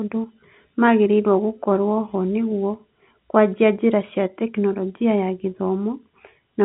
magĩrĩirwo gũkorwoho nĩguo kũanjia njĩra cia Tekinoronjĩ ya Gĩthomo na